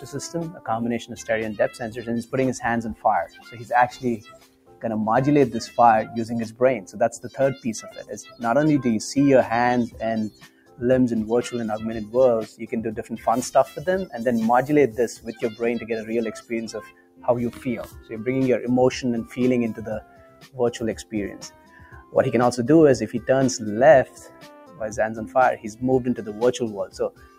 system, a combination of stereo and depth sensors, and he's putting his hands on fire. So he's actually going to modulate this fire using his brain. So that's the third piece of it. Is not only do you see your hands and limbs in virtual and augmented worlds, you can do different fun stuff with them and then modulate this with your brain to get a real experience of how you feel. So you're bringing your emotion and feeling into the virtual experience. What he can also do is if he turns left while his hand's on fire, he's moved into the virtual world. So